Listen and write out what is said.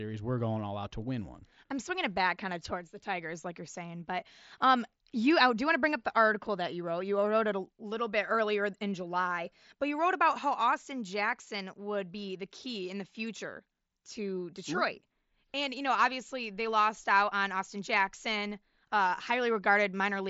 Series. We're going all out to win one. I'm swinging it back kind of towards the Tigers, like you're saying, but um, you I do want to bring up the article that you wrote. You wrote it a little bit earlier in July, but you wrote about how Austin Jackson would be the key in the future to Detroit. And, you know, obviously they lost out on Austin Jackson, uh, highly regarded minor